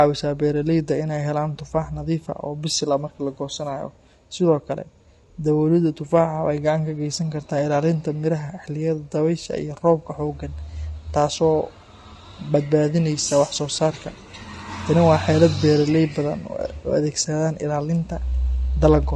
caawisaa beeraleyda inay helaan tufaax nadiif ah oo bisil marka la goosanayo. Sidoo kale, daboolida tufaaxa waxay gacan ka geysan kartaa ilaalinta midhaha xilliyada dabaysha iyo roobka xooggan, taas oo badbaadinaysa wax-soosaarka. Tani waa xeelad beeraley badan u adeegsadaan ilaalinta dalaggooda.